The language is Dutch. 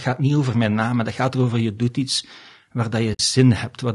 gaat niet over mijn naam, maar dat gaat erover je doet iets waar dat je zin hebt, waar